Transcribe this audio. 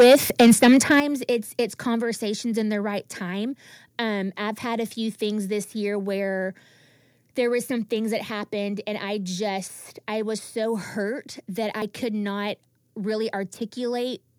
with and sometimes it's it's conversations in the right time um i've had a few things this year where there were some things that happened and I just I was so hurt that I could not really articulate